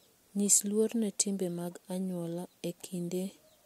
Nyis luor ne timbe mag anyuola e kinde